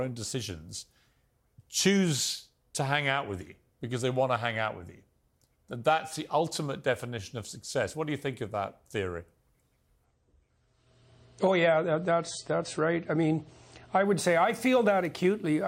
own decisions, choose to hang out with you because they want to hang out with you. And that's the ultimate definition of success. What do you think of that theory? Oh yeah, that, that's that's right. I mean, I would say I feel that acutely. I